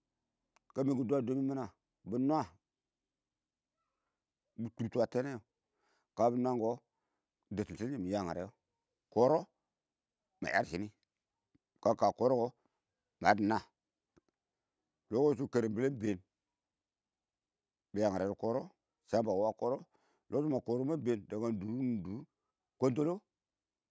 kabeen kʊ dwawɛ mana bɪ nwa bɪ tʊ shɔ a tɛnɛ kabɪ nwan kɛ bɪ dɛbtin shulim shɪn bɪya ngare wɔ. kɔrɔ ma yadi shini kɪma kə kɔrɔkɔ ma yadi naa kɔrfi shʊ karalbɛlɛ ingbeen bɪ ya ngarɛ dɪ kɔrɔ cham ba wɔ a kɔrɔ shʊ kɔrɔ ma ingbeen ba wɔ dʊr mʊ ingdʊr kwaɔntstngi